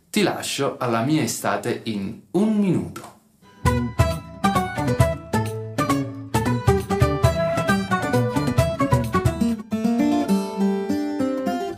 Ti lascio alla mia estate in un minuto.